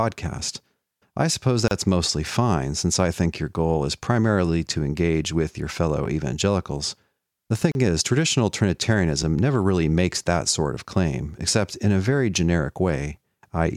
podcast. I suppose that's mostly fine, since I think your goal is primarily to engage with your fellow evangelicals. The thing is, traditional Trinitarianism never really makes that sort of claim, except in a very generic way i.e.,